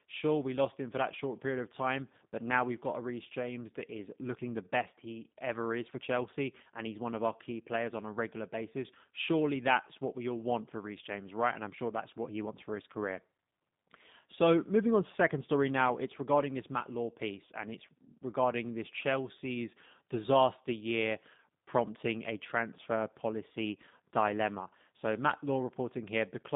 sure, we lost him for that short period of time, but now we've got a Reece James that is looking the best he ever is for Chelsea and he's one of our key players on a regular basis. Surely that's what we all want for Reece James, right? And I'm sure that's what he wants for his career. So moving on to second story now, it's regarding this Matt Law piece and it's regarding this Chelsea's disaster year prompting a transfer policy dilemma. So, Matt Law reporting here the